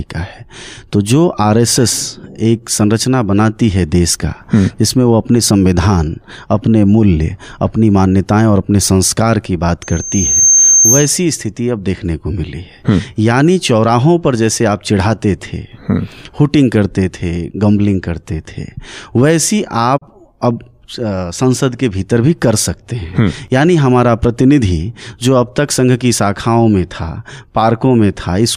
है तो जो आरएसएस एक संरचना बनाती है देश का जिसमें हम्म। वो अपने संविधान अपने मूल्य अपनी मान्यताएं और अपने संस्कार की बात करती है वैसी स्थिति अब देखने को मिली है हम्म। यानी चौराहों पर जैसे आप चिढ़ाते थे हुटिंग हम्म। करते थे गम्बलिंग करते थे वैसी आप अब संसद के भीतर भी कर सकते हैं हम्म। यानी हमारा प्रतिनिधि जो अब तक संघ की शाखाओं में था पार्कों में था